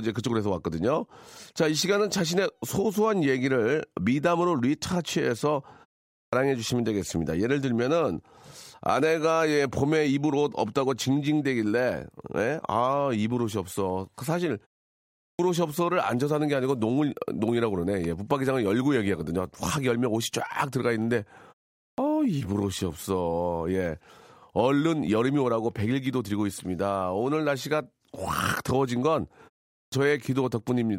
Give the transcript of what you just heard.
어제 그쪽으로 해서 왔거든요. 자, 이 시간은 자신의 소소한 얘기를 미담으로 리터치해서 자랑해 주시면 되겠습니다. 예를 들면은 아내가 예, 봄에 입을 옷 없다고 징징대길래 예? 아, 입을 옷이 없어. 그 사실 입을 옷이 없어를 앉아서 하는 게 아니고 농을 농이라고 그러네. 예, 붙박이장을 열고 얘기하거든요. 확 열면 옷이 쫙 들어가 있는데 아, 입을 옷이 없어. 예. 얼른 여름이 오라고 백일 기도 드리고 있습니다. 오늘 날씨가 확 더워진 건 저의 기도 덕분입니다.